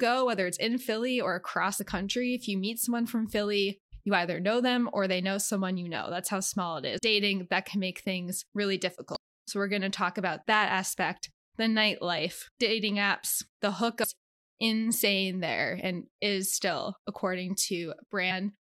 go, whether it's in Philly or across the country, if you meet someone from Philly, you either know them or they know someone you know. That's how small it is. dating, that can make things really difficult. So, we're going to talk about that aspect the nightlife, dating apps, the hookup was insane there and is still, according to Bran,